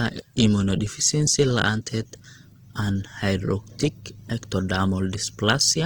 Immunodeficiency la'aanteed anhidrotic ectodermal dysplasia?